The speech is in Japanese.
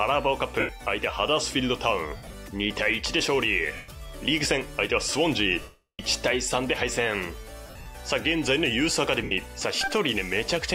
ラーバオカップ相手はハダースフィールドタウン2対1で勝利リーグ戦相手はスウォンジー1対3で敗戦。さあ、現在のユースアカデミー。さあ、1人ね、めちゃくちゃ